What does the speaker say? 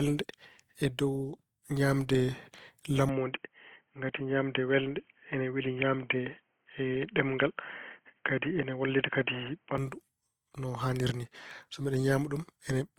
welnde e dow ñaamde lammude. Ngati ñaamde welnde ina weli ñaamde e ɗemngal kadi ina wallita kadi ɓanndu no haaniri ni. So mbeɗa ñaama ɗum, ina